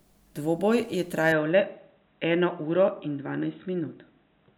Dvoboj je trajal le eno uro in dvanajst minut.